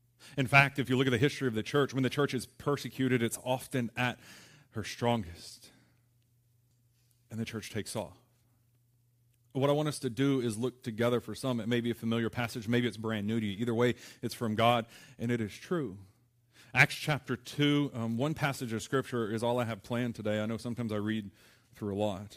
In fact, if you look at the history of the church, when the church is persecuted, it's often at her strongest. And the church takes off what I want us to do is look together for some. It may be a familiar passage, maybe it's brand new to you. Either way, it's from God, and it is true. Acts chapter 2, um, one passage of scripture is all I have planned today. I know sometimes I read through a lot.